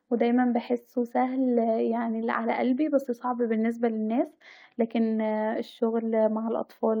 ودايما بحسه سهل يعني علي قلبي بس صعب بالنسبة للناس لاكن الا الشغل مع الاطفال